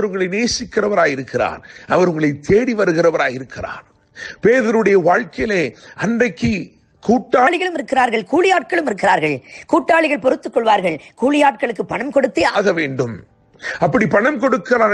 உங்களை நேசிக்கிறவராய் இருக்கிறார் அவர் உங்களை தேடி வருகிறவராய் இருக்கிறார் பேதருடைய வாழ்க்கையிலே அன்றைக்கு கூட்டாளிகளும் இருக்கிறார்கள் கூலியாட்களும் இருக்கிறார்கள் கூட்டாளிகள் பொறுத்துக் கொள்வார்கள் கூலியாட்களுக்கு பணம் கொடுத்தே ஆக வேண்டும் அப்படி பணம் கொடுக்கிறான்